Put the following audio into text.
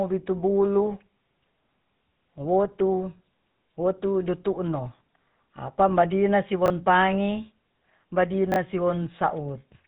toimotubulu wotu wotu de tu'no apa madina siwonpangi madina siwon saut